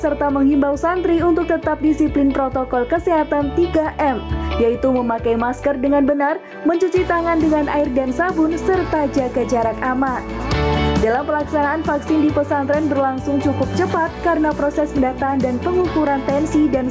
serta menghimbau santri untuk tetap disiplin protokol kesehatan 3M, yaitu memakai masker dengan benar, mencuci tangan dengan air dan sabun, serta jaga jarak aman. Dalam pelaksanaan vaksin di pesantren berlangsung cukup cepat karena proses pendataan dan pengukuran tensi dan